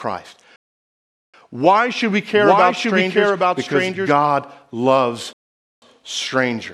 Christ. Why should we care about strangers? Because God loves strangers.